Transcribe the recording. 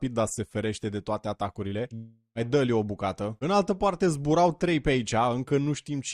dar se ferește de toate atacurile. După mai dă o bucată. În altă parte zburau trei pe aici, încă nu știm